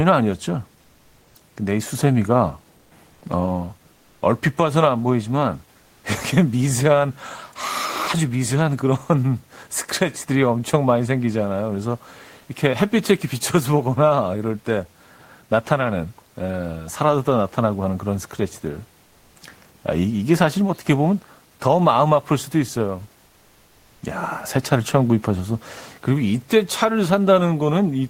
아니었죠. 근데 이 수세미가, 어, 얼핏 봐서는 안 보이지만, 이렇게 미세한 아주 미세한 그런 스크래치들이 엄청 많이 생기잖아요. 그래서 이렇게 햇빛에 이렇게 비춰서 보거나 이럴 때 나타나는 에, 예, 사라져도 나타나고 하는 그런 스크래치들. 야, 아, 이, 게 사실 뭐 어떻게 보면 더 마음 아플 수도 있어요. 야, 새 차를 처음 구입하셔서 그리고 이때 차를 산다는 거는 이때